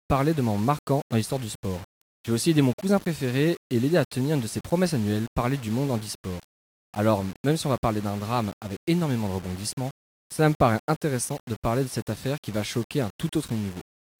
parler de mon marquant dans l'histoire du sport. J'ai aussi aidé mon cousin préféré et l'aider à tenir une de ses promesses annuelles, parler du monde en e-sport. Alors, même si on va parler d'un drame avec énormément de rebondissements, ça me paraît intéressant de parler de cette affaire qui va choquer un tout autre niveau,